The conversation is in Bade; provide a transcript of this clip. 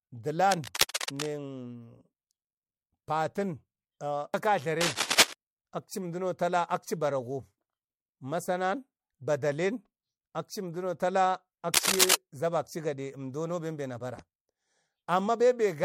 dəlan neŋ patən, aa katajlaren. Akchi əmduwa tala barago. Masanan, badalan akci emduno talaci akciyee zubakci gade, əmdono bembe na bara. Amma bembe